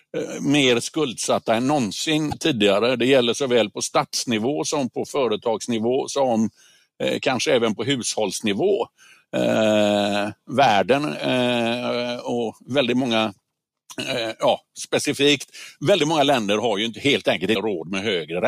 mer skuldsatta än någonsin tidigare. Det gäller såväl på statsnivå som på företagsnivå som kanske även på hushållsnivå eh, världen eh, och väldigt många eh, ja, specifikt, väldigt många länder har ju helt enkelt råd med högre